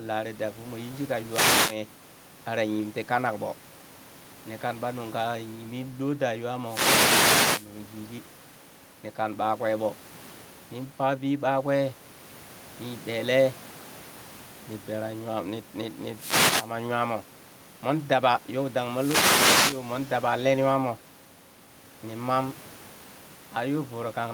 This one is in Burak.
lare da fumoo, yinshika yuwa mwe ara yim ti ka nak ɓoo, ni kang ɓa nuŋ ka yimii loo da yuwa mooh ka bena nung yili nin kan ɓakwe ɓoo, nin fa bi ɓakwee ni ɗele ni beran nwa mo ni- ni- ni- ni taman nwa mo, mon daba yo dangha mon loo nywalee mii yoo mon daba len nwa mo nii mam ayo voroo kang